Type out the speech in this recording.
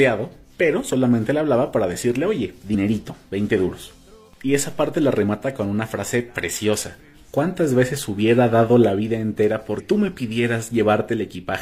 pero solamente le hablaba para decirle, oye, dinerito, 20 duros. Y esa parte la remata con una frase preciosa. ¿Cuántas veces hubiera dado la vida entera porque tú me pidieras llevarte el equipaje?